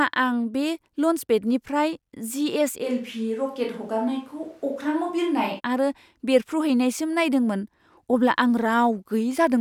आं बे ल'न्सपेडनिफ्राय जी.एस.एल.भी. रकेट हगारनायखौ अख्राङाव बिरनाय आरो बेरफ्रुहैनायसिम नायदोंमोन, अब्ला आं राव गैयै जादोंमोन!